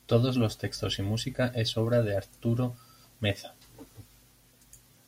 Todos los textos y música es obra de Arturo Meza.